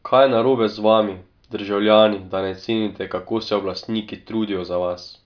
Kaj je narobe z vami, državljani, da ne cenite, kako se oblastniki trudijo za vas?